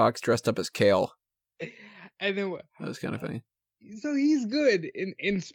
Fox dressed up as Kale?" And then that was kind of funny. So he's good in in